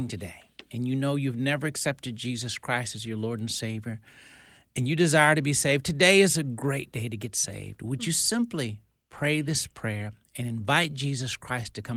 today and you know you've never accepted Jesus Christ as your Lord and Savior, and you desire to be saved, today is a great day to get saved. Would you simply pray this prayer and invite Jesus Christ to come